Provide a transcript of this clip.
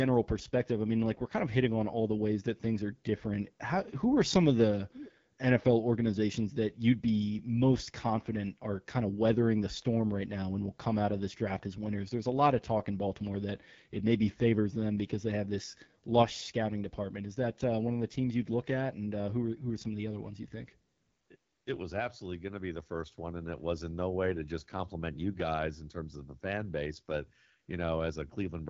general perspective, I mean, like we're kind of hitting on all the ways that things are different. How who are some of the NFL organizations that you'd be most confident are kind of weathering the storm right now and will come out of this draft as winners. There's a lot of talk in Baltimore that it maybe favors them because they have this lush scouting department. Is that uh, one of the teams you'd look at? And uh, who, are, who are some of the other ones you think? It was absolutely going to be the first one, and it was in no way to just compliment you guys in terms of the fan base, but you know, as a Cleveland